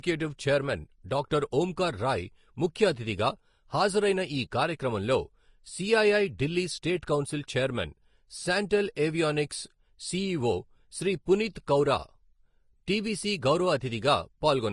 Executive chairman doctor Omkar Rai ముఖ్యఅతిథిగా హాజరైన ఈ కార్యక్రమంలో CII Delhi state council chairman, Shantel Avionics CEO Shri Puneet Kaura TBC గౌరవ అతిథిగా పాల్గొన్నారు.